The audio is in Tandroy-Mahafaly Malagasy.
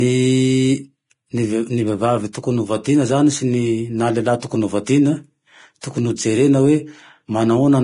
Ny ny vehivavy tokony ho vadiana zane sy ny, na lehilahy tokony ho vadina, tokony ho jerena oe manaona